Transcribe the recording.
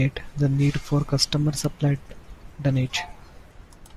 the need for customer-supplied dunnage.